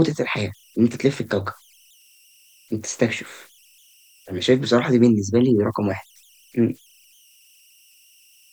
متعه الحياه ان انت تلف الكوكب انت تستكشف انا شايف بصراحه دي بالنسبه لي رقم واحد مم.